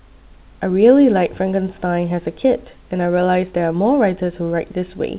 I really liked Frankenstein as a kid and I realised there are more writers who write this way